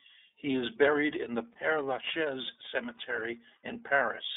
He is buried in the Père-Lachaise Cemetery in Paris.